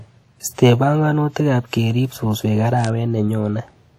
Istee panganutikap keriip suswek arawet nenyone.